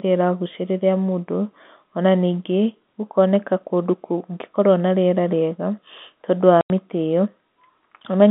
ĩrĩa ĩragucĩrĩria mũndũ, ona ningĩ gũkoneka kũndũ kũngĩkorwo na rĩera rĩega, tondũ wa mĩtĩ ĩyo. Ona